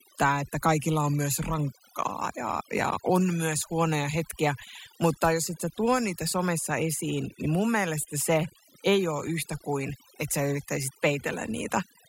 tää, että kaikilla on myös rankkaa ja, ja on myös huonoja hetkiä. Mutta jos et sä tuo niitä somessa esiin, niin mun mielestä se ei ole yhtä kuin, että sä yrittäisit peitellä niitä.